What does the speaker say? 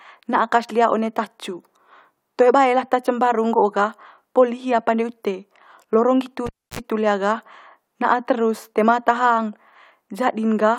na'a kat's liha one tacu. Toe bae lata ce mbaru gah poli hia pande ute, lorong nggitu situ liha gah na'a terus toe ma ata hang. Jadi'n gah